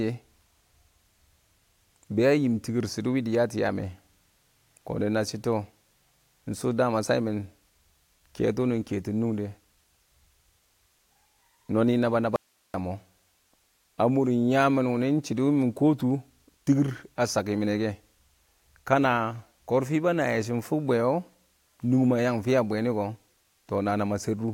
shɛ, be a yɪm tɪkɪr shɪdɔ dɪ yatɔ yaam mɛ kɔn dɪ nab shɪ tɔ, ɪng shɔ da ma sha yɪmɪn kɛtɔ wʊnɪ ɪng kɛtɔn nungdə nɔnɪ na ba naba mɔ, a mʊrɪn yaam mɪn wɪ nɪ ɪng shɪdɔ wɪ mɪ kɔtʊ tikir a shak yɛ mɪnɛ kɛ, ka na kɔrfi ba na yɛ shɪn ɪng fʊk bwɛɛ wɔ nungi mɪ a yangɪn fɪya bwɛɛ nɪ kɔ, na na nama shɪradɔ